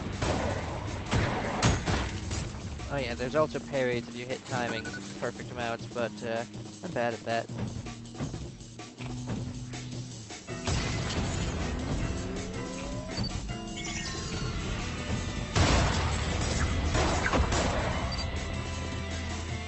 there's also parries if you hit timings at the perfect amounts, but uh, I'm bad at that.